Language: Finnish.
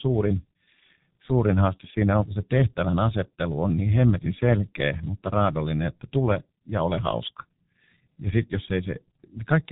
suurin, suurin haaste siinä on, kun se tehtävän asettelu on niin hemmetin selkeä, mutta raadollinen, että tule ja ole hauska. Ja sitten jos ei se, niin kaikki